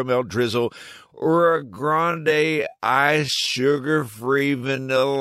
drizzle, or a grande iced sugar free vanilla